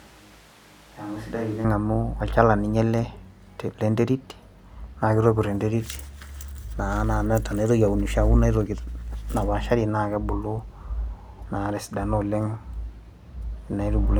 amu isidai oleng amu olchala ninye ele lenterit naa kitopirr enterit naa, naa tenaitoki aunisho aun aetoki napashari naa kebulu naa tesidano oleng ina aitubului.